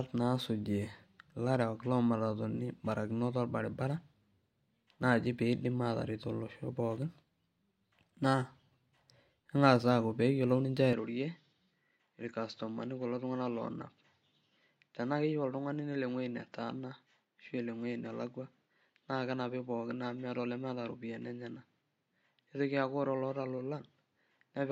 naasuji ilarewak loomatatuni imborakinot orbaribara naa ji peeidim aataret olosho pookin naa peeng'as ayiolo airorie irkasutumani kuko tung'anak loonap tenaa keyieu oltung'ani nelo ewueji netaana ashua elo ewueji nelakwa naa kenapi pookin amu meeta olemeeta irpayiani enyanak neitoki aaku ore olaata ilolan